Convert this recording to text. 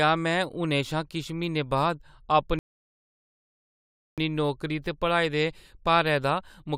क्या में हुनै शा किश म्हीनें बाद अपनी नौकरी ते पढ़ाई दे भारे भारै दा